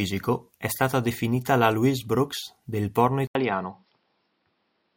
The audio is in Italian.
fisico è stata definita la Louise Brooks del porno italiano.